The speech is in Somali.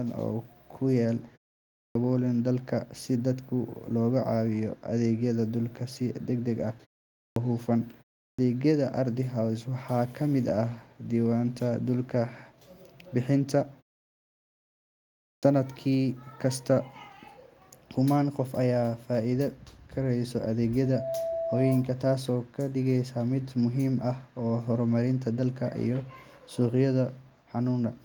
oo ku yaal gobollada dalka si dadka looga caawiyo adeegyada dhulka si degdeg ah oo hufan. Adeegyada Ardhi House waxaa ka mid ah diiwaangelinta dhulka, bixinta shatiga dhismaha, iyo warbixinta khariidadda. Sanad kasta, kumanaan qof ayaa ka faa’iideysta adeegyada hay’addan taasoo ka dhigaysa mid muhiim u ah horumarinta dalka iyo sugidda xuquuqda hantida.